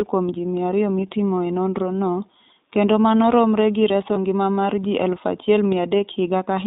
kuom ji 200 mitimoe nonrono, kendo mano romre gi reso ngima mar ji 1,300 higa ka